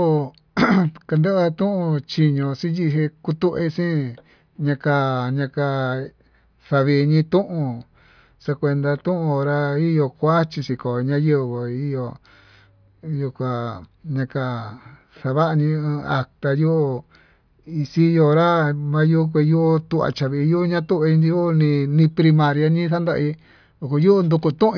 yo'ó kuenta tuu chí ño'o xi he kutuu exe'e ñaka ñaka xaiñi tón, xe cuenta tón hora ihó ko'o kuachi xiko nayenguoí iho iho ka'a, ñaka xavañii ata'a yo'ó xii hora mayo kueyo tua taviñuña atuu endió ni ni primaria nii xandaí uyo'ó noko toin